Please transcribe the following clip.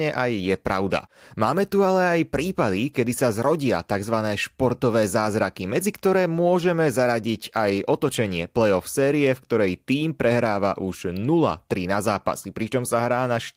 aj je pravda. Máme tu ale aj prípady, kedy sa zrodia tzv. športové zázraky, medzi ktoré môžeme zaradiť aj otočenie playoff série, v ktorej tým prehráva už 0-3 na zápasy, pričom sa hrá na